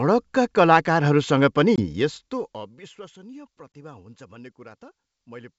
सडकका कलाकारहरूसँग पनि यस्तो अविश्वसनीय प्रतिभा हुन्छ भन्ने कुरा त मैले